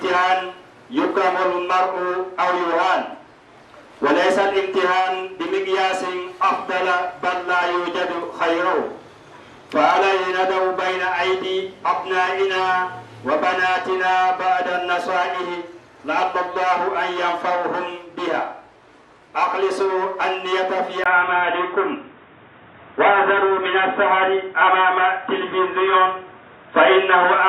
الامتحان يكرم المرء أو يهان وليس الامتهان بمقياس أفضل بل لا يوجد خيره فعليه ندعو بين أيدي أبنائنا وبناتنا بعد النصائح لعل الله أن ينفعهم بها أخلصوا النية في أعمالكم واحذروا من السهر أمام التلفزيون فإنه